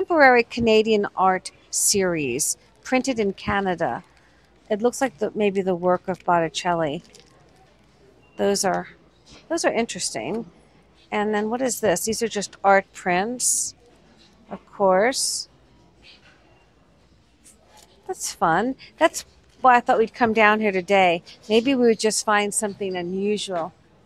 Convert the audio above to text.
contemporary Canadian art series printed in Canada. It looks like the, maybe the work of Botticelli. Those are those are interesting. And then what is this? These are just art prints, of course. That's fun. That's why I thought we'd come down here today. Maybe we would just find something unusual.